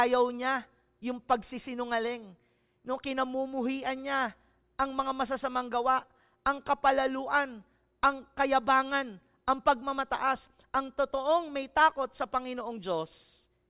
Ayaw niya yung pagsisinungaling. No, kinamumuhian niya ang mga masasamang gawa, ang kapalaluan, ang kayabangan, ang pagmamataas, ang totoong may takot sa Panginoong Diyos,